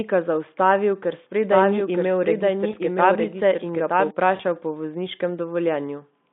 zaustavil, ker spredaj ni imel registrske tablice, in ga povprašal po vozniškem dovoljenju.